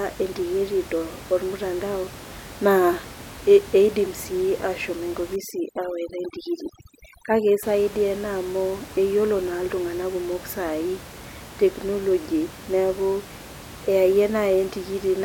entikiti tormutandao naa idim sii ashom enkopisi awaita entikiti kake isaidia amu eyie naaji entikiti